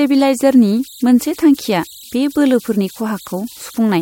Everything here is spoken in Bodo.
स्टेबिलाइजारनि मोनसे थांखिया बे बोलोफोरनि खहाखौ सुफुंनाय।